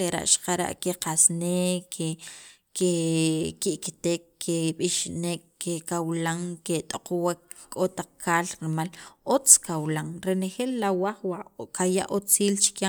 lera' xaqara' ke qasnek, ke ki'kitek, keb'ixnek te' kawilan ket'oqwek, k'o taq kaal rimal otz kawilan renejeel awaj wa kaya' otziil chikyan,